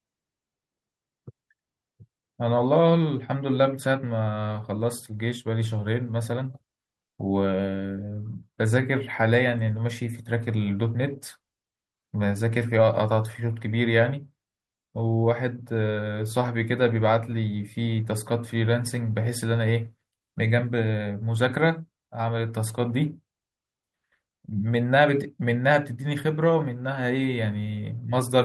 انا والله الحمد لله من ساعة ما خلصت الجيش بقالي شهرين مثلا وبذاكر حاليا يعني ماشي في تراك الدوت نت بذاكر فيه قطعت فيه شوط كبير يعني وواحد آه، صاحبي كده بيبعت لي فيه تاسكات فريلانسنج بحيث ان انا ايه بجنب مذاكرة اعمل التاسكات دي منها بت... منها بتديني خبرة ومنها ايه يعني مصدر